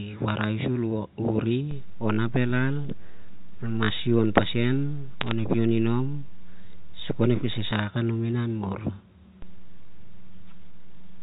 warai u sur- ol wuvuri onah bhelal ap ol mas hiowon pasen onep hiowonhinom khon ep keskes akak anumi nah- han- mur.